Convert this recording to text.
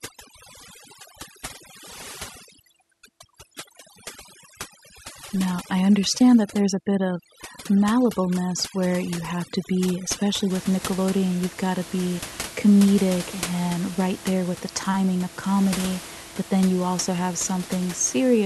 Now, I understand that there's a bit of malleableness where you have to be, especially with Nickelodeon, you've got to be comedic and right there with the timing of comedy. But then you also have something serious